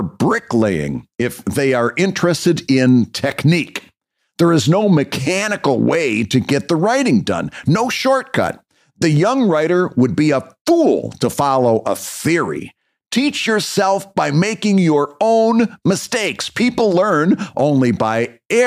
bricklaying if they are interested in technique. There is no mechanical way to get the writing done, no shortcut. The young writer would be a fool to follow a theory. Teach yourself by making your own mistakes. People learn only by